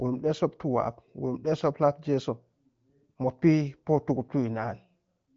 ngurum ɗes mop tuwa ngurum ɗes mop lap jeso mop pee pootukup to yi naan